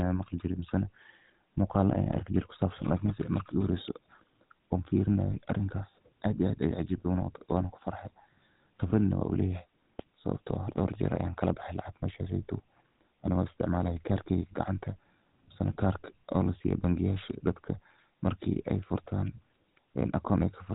ayan maqlijire misana muqalo ayan arkijire kusabsan, lakinse marki iguhoreysee on firinayee arinkas aad iyo aad ayay icajabisee, wanakufarxay, qibradna wan uleyaxay, sawabto eh doorjer ayan kalabahay lacag mesha seytow, anigo isticmalay karkey gacanta, misana karka o lasiyo bangiyasha iyo dadka marki ay furtan, akaun ay